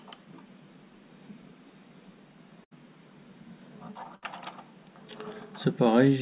pareil,